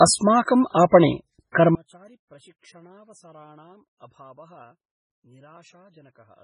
अस्माकं आपणे कर्मचारिप्रशिक्षणावसराणाम् अभावः निराशाजनकः